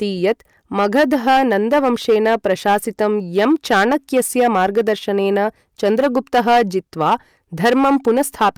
यत् मगधः नन्दवंशेन प्रशासितं, यं, चाणक्यस्य मार्गदर्शनेन, चन्द्रगुप्तः जित्वा धर्मं पुनःस्थापितवान्